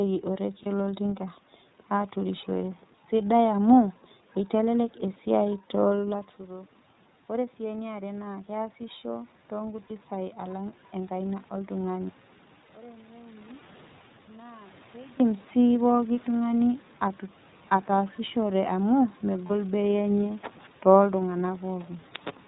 orekie loltinka aturishore. Sidai amu, itelelek esiai tolaturok. Ore si eniare naa keasisho tonkuti sai alang' enkaina oltung'ani. Ore eneuni, naa keidim si pooki tung'ani ataasishore amu, megol bei enye toltung'anak pookin.